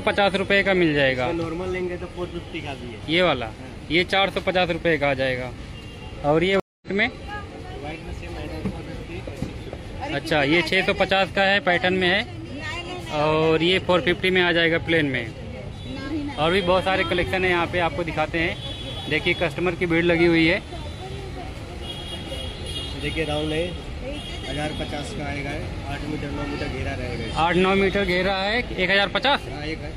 पचास रुपये का मिल जाएगा नॉर्मल लेंगे तो फोर फिफ्टी का भी है ये वाला हाँ। ये चार सौ पचास रुपये का आ जाएगा और ये व्हाइट में व्हाइट में सेम अच्छा ये छः सौ पचास का है पैटर्न में है और ये फोर फिफ्टी में आ जाएगा प्लेन में और भी बहुत सारे कलेक्शन है यहाँ पे आपको दिखाते हैं देखिए कस्टमर की भीड़ लगी हुई है देखिए राहुल है हज़ार पचास का आएगा आठ मीटर नौ मीटर घेरा रहेगा आठ नौ मीटर घेरा है एक हज़ार पचास हाँ एक